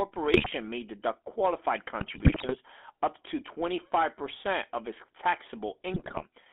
corporation may deduct qualified contributions up to 25% of its taxable income.